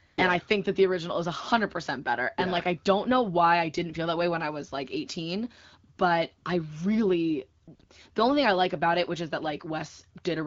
Yeah. And I think that the original is 100% better. And yeah. like, I don't know why I didn't feel that way when I was like 18, but I really the only thing I like about it, which is that like Wes did